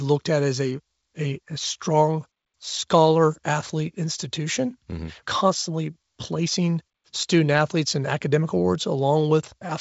looked at as a, a, a strong scholar athlete institution, mm-hmm. constantly placing student athletes in academic awards along with